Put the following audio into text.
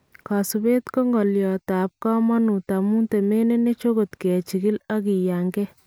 Kasubeet ko ngolyotab kamanut amun temenenech akot kechikil ak kiyankee